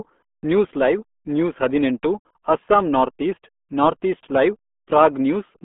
news live, news ಹದಿನೆಂಟು, Assam north east, north east live, Prag news